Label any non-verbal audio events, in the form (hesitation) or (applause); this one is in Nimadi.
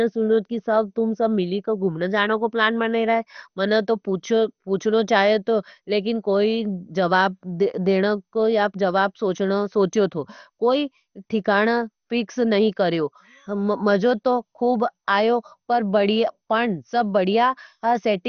सुन्हो कि सब तुम सब मिली के घूमने जाने को प्लान बना रहयो। मैंने तो पूछ (hesitation) पूछनों चाहे तो, लेकिन कोई जवाब देनों को या जवाब सोचनों (hesitation) सोच्यों थो। कोई ठिकाना फिक्स नहीं कर्यों। मज़ो तो खुब आयो, पर बड़िया, पण, सब बड़िया सेटिंग